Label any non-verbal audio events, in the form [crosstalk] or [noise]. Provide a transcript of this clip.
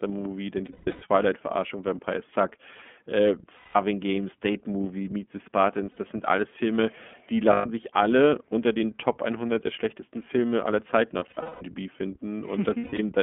Movie, denn diese Twilight-Verarschung, Vampire Suck, äh, Starving Games, Date Movie, Meet the Spartans, das sind alles Filme, die lassen sich alle unter den Top 100 der schlechtesten Filme aller Zeiten auf der IMDb finden und das ist [laughs] eben